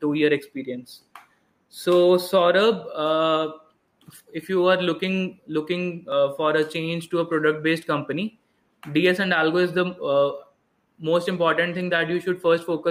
two year experience. So Saurabh, uh, if you are looking looking uh, for a change to a product based company, DS and Algo is the uh, most important thing that you should first focus